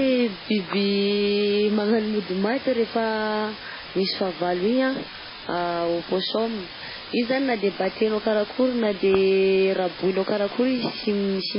hoe biby magnano mody maty rehefa misy fahavalo igny anh opossum, io zany na de batainao karakory na de raboinao karakory izy sy m- sy